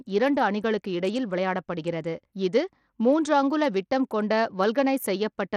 இரண்டு அணிகளுக்கு இடையில் விளையாடப்படுகிறது, இது மூன்று அங்குல விட்டம் கொண்ட வல்கனைஸ் செய்யப்பட்ட